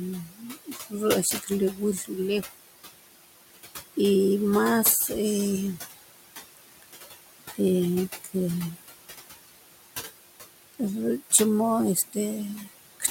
roxik rlewil ulew i mas are' chemo este